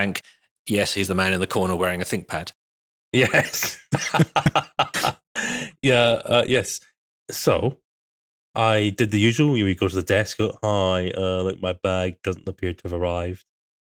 Bank. Yes, he's the man in the corner wearing a ThinkPad. Yes. yeah. Uh, yes. So I did the usual. You go to the desk. Go, Hi. Uh, my bag doesn't appear to have arrived.